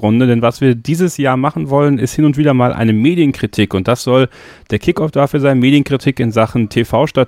denn was wir dieses Jahr machen wollen, ist hin und wieder mal eine Medienkritik und das soll der Kickoff dafür sein, Medienkritik in Sachen TV-Stationen,